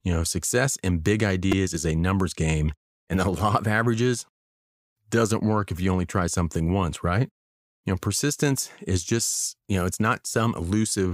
You know, success in big ideas is a numbers game, and the law of averages doesn't work if you only try something once, right? You know, persistence is just, you know, it's not some elusive,